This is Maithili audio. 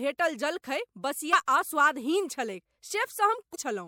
भेटल जलखै बसिया आ स्वादहीन छलैक शेफ सँ हम छलहुँ।